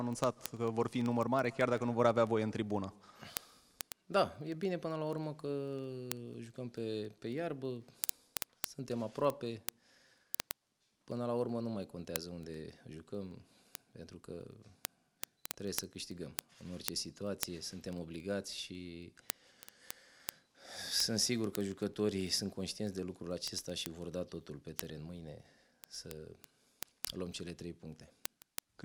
anunțat că vor fi număr mare, chiar dacă nu vor avea voie în tribună. Da, e bine până la urmă că jucăm pe, pe iarbă, suntem aproape. Până la urmă nu mai contează unde jucăm, pentru că trebuie să câștigăm în orice situație, suntem obligați și sunt sigur că jucătorii sunt conștienți de lucrul acesta și vor da totul pe teren mâine să luăm cele trei puncte.